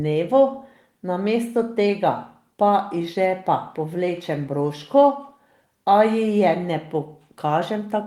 dnevu, namesto tega pa iz žepa povlečem broško, a ji je ne pokažem